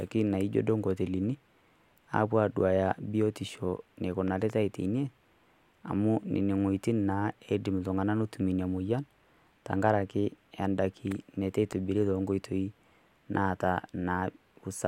indaiki naijo duo inkotelini, apuo aduaya biotisho neikunaritai teine, amu inwuetin naa naijo nena etumie emoyian, tenkaraki endaiki neitu eitobirieki inkoitoi naata naa